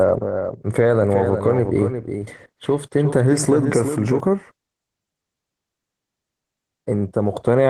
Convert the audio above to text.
آه، فعلا هو فكرني بايه شفت انت هيث ليدجر في الجوكر انت مقتنع